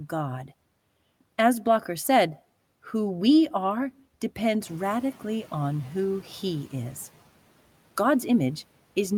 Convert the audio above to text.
God. As Blocher said, who we are depends radically on who He is. God's image is